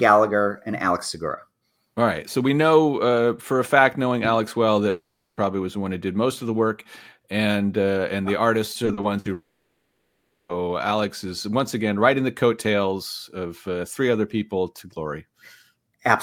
Gallagher and Alex Segura. All right. So we know uh, for a fact, knowing Alex well, that probably was the one who did most of the work, and uh, and the uh-huh. artists are the ones who So Alex is once again riding the coattails of uh, three other people to glory.